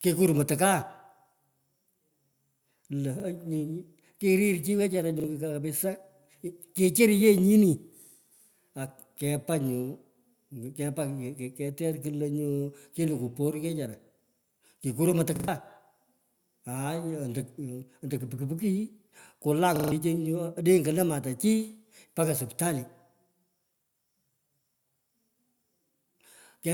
kekur mtakaa. Lo aywei kirir chi wechara nyoruto kabisa kichirinyi oyu nyini. Kepa nyu, kepoa nyu, keterta nyu lo kilukwo por ko wechara. kekoroo mtakaa nyanto ko pikipiki kulang pich odeny kunamata chi paka sipitali.